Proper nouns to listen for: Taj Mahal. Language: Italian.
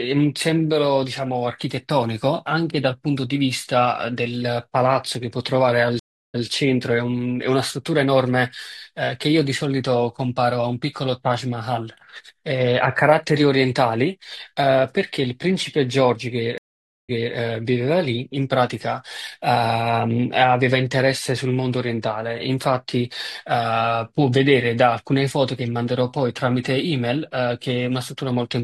un sembro, diciamo, architettonico, anche dal punto di vista del palazzo che può trovare al centro, è un- è una struttura enorme eh, che io di solito comparo a un piccolo Taj Mahal eh, a caratteri orientali, eh, perché il principe George che eh, viveva lì, in pratica ehm, aveva interesse sul mondo orientale. Infatti, eh, può vedere da alcune foto che manderò poi tramite email, eh, che è una struttura molto